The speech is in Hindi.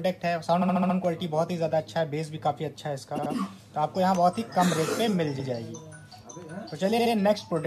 प्रोडक्ट है साउंड क्वालिटी बहुत ही ज़्यादा अच्छा है बेस भी काफ़ी अच्छा है इसका तो आपको यहाँ बहुत ही कम रेट पे मिल जाएगी तो चलिए नेक्स्ट प्रोडक्ट